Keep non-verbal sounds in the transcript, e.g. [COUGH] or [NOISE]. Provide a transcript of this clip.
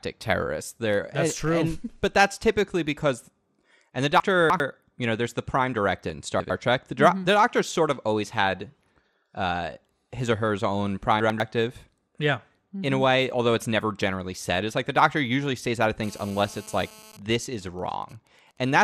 terrorist. There, that's and, true. And, [LAUGHS] but that's typically because, and the doctor, you know, there's the prime directive in Star Trek. The, dro- mm-hmm. the doctor sort of always had uh, his or her own prime directive yeah. Mm-hmm. In a mm-hmm. way, although it's never generally said, it's like the doctor usually stays out of things unless it's like, this is wrong. And that's